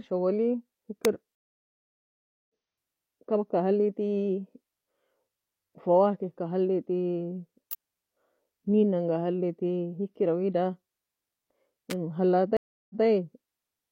shoguli hikr kabaka huliti فواكة ka huliti nei nanga huliti hikira wida? En خلاطة